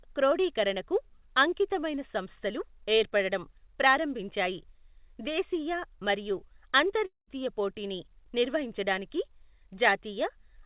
క్రోడీకరణకు అంకితమైన సంస్థలు ఏర్పడటం ప్రారంభించాయి, దేశీయ మరియు అంతర్జాతీయ పోటీని నిర్వహించడానికి జాతీయ,